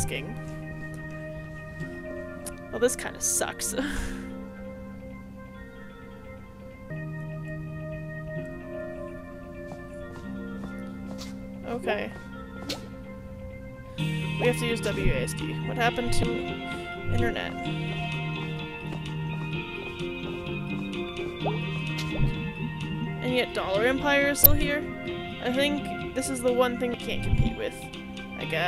asking. Well, this kind of sucks. Okay. We have to use WASD. What happened to internet? And yet Dollar Empire is still here? I think this is the one thing can't compete with. I